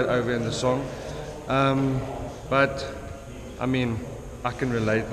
over in the song. Um, but I mean, I can relate